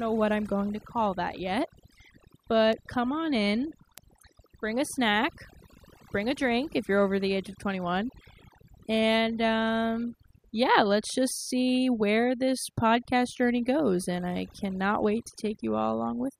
know what I'm going to call that yet. But come on in, bring a snack, bring a drink if you're over the age of 21. And um, yeah, let's just see where this podcast journey goes. And I cannot wait to take you all along with